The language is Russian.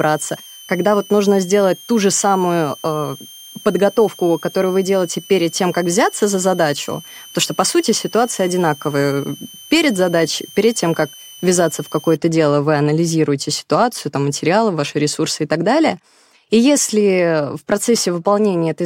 собраться, когда вот нужно сделать ту же самую э, подготовку, которую вы делаете перед тем, как взяться за задачу, потому что, по сути, ситуации одинаковые. Перед задачей, перед тем, как ввязаться в какое-то дело, вы анализируете ситуацию, там, материалы, ваши ресурсы и так далее. И если в процессе выполнения этой